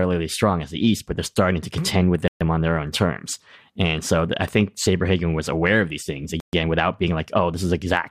strong as the East, but they're starting to mm-hmm. contend with them on their own terms. And so th- I think Saberhagen was aware of these things again, without being like, "Oh, this is exact